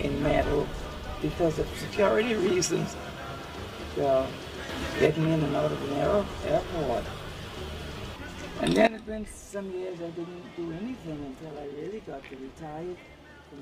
in metal because of security reasons. So, getting in and out of an aer airport. And then it's been some years I didn't do anything until I really got to retire from